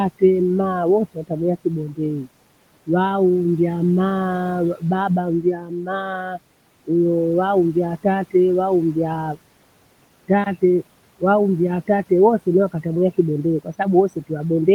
Tate, maa wote watabea kibondei. Wauja maa, baba mjaa maa, huyo waumbia tate waunjaa tate, waumbia tate wose niwakate boe kibondei kwasababu wote tu wabondei.